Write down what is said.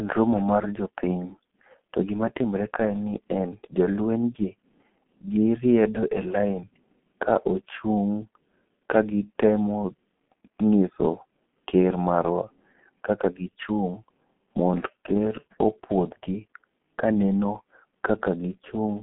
en romo mar jopiny. To gima timre ka en ni en jolweny gi giriedo e lain, kagichung' kagitemo ng'iso ker marwa kaka gichung'. Mond ker opuodh gi kaneno kaka gichung'